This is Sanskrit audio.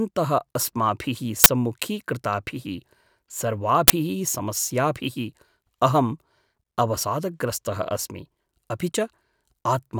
अन्तः अस्माभिः सम्मुखीकृताभिः सर्वाभिः समस्याभिः अहं अवसादग्रस्तः अस्मि, अपि च